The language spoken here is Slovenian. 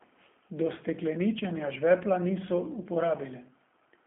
Do stekleničenja žvepla niso uporabili.